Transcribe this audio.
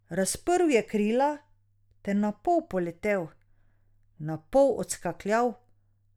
Razprl je krila ter na pol poletel, na pol odskakljal